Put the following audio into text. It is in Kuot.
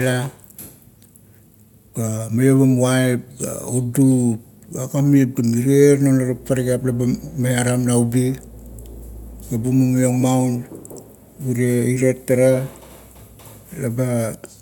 mela, ga maiovam uap, ga udup, ga kamip, ga buonip, ga mirier non ara parakiap laba miaram naubi, ga mumiong maun, urie irie tara, laba